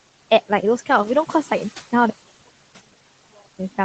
at like those kind of you know cause like now there's like a lot of machine with like claws and stuff